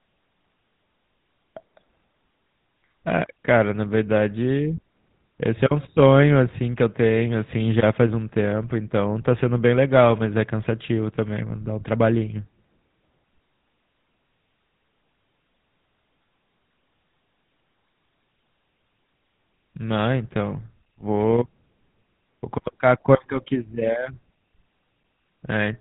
é, cara, na verdade, esse é um sonho, assim, que eu tenho, assim, já faz um tempo. Então, tá sendo bem legal, mas é cansativo também, mano, dá um trabalhinho. Não, então, vou, vou colocar a cor que eu quiser. É, então,